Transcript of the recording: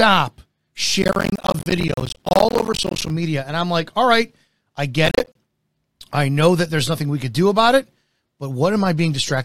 sharing of videos all over social media, and I'm like, all right, I get it. I know that there's nothing we could do about it, but what am I being distracted